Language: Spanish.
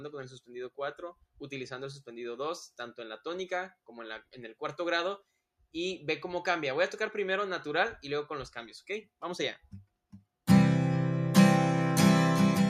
con el suspendido 4, utilizando el suspendido 2, tanto en la tónica como en, el cuarto grado. Y ve cómo cambia. Voy a tocar primero natural y luego con los cambios, ¿ok? Vamos allá.